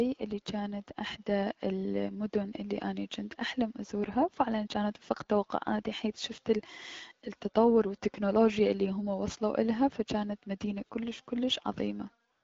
الي جانت احدى المدن الي جنت احلم ازورها و فعلا جانت وفق توقعاتي حيث شفت التطور و التكنولوجيا الي هم وصلو الها فجانت مدينة كلش كلش عظيمة.